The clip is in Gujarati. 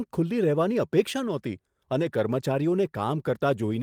ખુલ્લી રહેવાની અપેક્ષા નહોતી અને કર્મચારીઓને કામ કરતા જોઈને